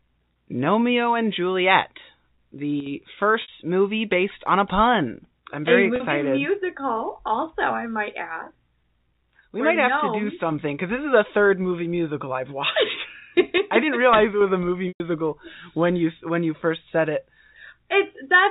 Gnomeo and Juliet, the first movie based on a pun. I'm very a excited. musical, also, I might add. We might have to do something because this is the third movie musical I've watched. I didn't realize it was a movie musical when you when you first said it. It's that's